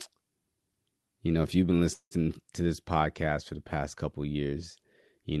you know, if you've been listening to this podcast for the past couple years, you